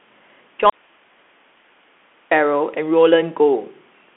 John Farrell and Roland Goh